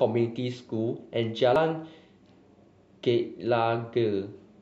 Community School and Jalan Gelegar